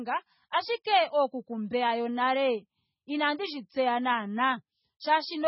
ashike ookuku mbeya yonale inandi shi tseya naana. Molwaashoka